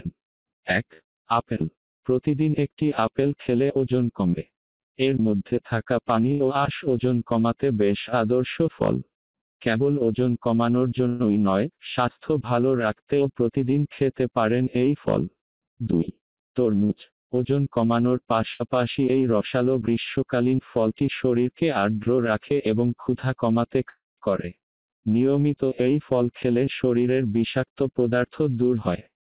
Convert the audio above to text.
এক আপেল প্রতিদিন একটি আপেল খেলে ওজন কমে এর মধ্যে থাকা পানি ও আশ ওজন কমাতে বেশ আদর্শ ফল কেবল ওজন কমানোর জন্যই নয় স্বাস্থ্য ভালো রাখতেও প্রতিদিন খেতে পারেন এই ফল দুই তরমুজ ওজন কমানোর পাশাপাশি এই রসালো গ্রীষ্মকালীন ফলটি শরীরকে আর্দ্র রাখে এবং ক্ষুধা কমাতে করে নিয়মিত এই ফল খেলে শরীরের বিষাক্ত পদার্থ দূর হয়